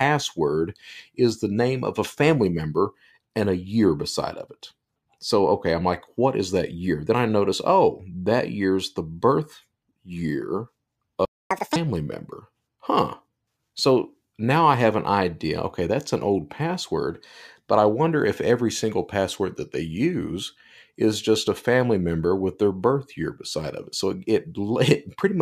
password is the name of a family member and a year beside of it so okay i'm like what is that year then i notice oh that year's the birth year of the family member huh so now i have an idea okay that's an old password but i wonder if every single password that they use is just a family member with their birth year beside of it so it, it, pretty